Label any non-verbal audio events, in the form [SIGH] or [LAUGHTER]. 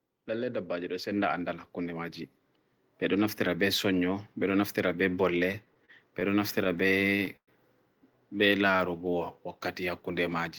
laleda bhaji dosenda andala kundemaji, pedonaftirabe sonyo, pedonaftirabe bole, pedonaftirabe be [HESITATION] la robo wakati akundemaji,